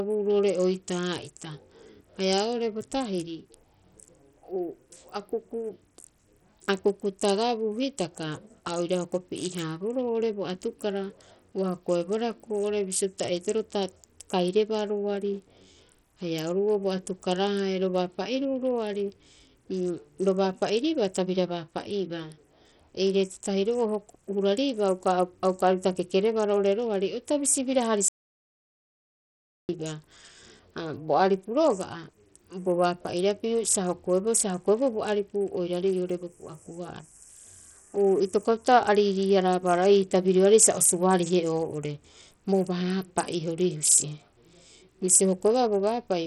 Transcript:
roo'ore oitaa'ita. Haia oo'ore bo tahiri, uu, akuku, akuku tagabuu hitaka a oira hoko pi'e- haaboroo oo're bo atukara. Ua hokoebohara hioko'i oo'ore bisio pita eitaroo ta kairebaa roari, haia oru'oo bo atukara haero, ro baapa'iruu roari. Uu, roo baapa'iribaa ta bira baapa'ibaa. Ei reeto tahiro'oo huraribaa, a uka aripupita kekerebaa roo'ore roari, o ta bisi bira harisibohara roiraribaa. Ha bo aripu roga'a. bo baapa'irapiu sa hokoeboo, sa hokoeboo bo aripu oiraarei oo'ore bo pu'apu'a'ara. Uu, itokopapita a riirii- haraabaa ii tabirioarei sa o suarihe oo'ore, bo baapa'i hori husii. Bisio hokoebaa bo baapa'i,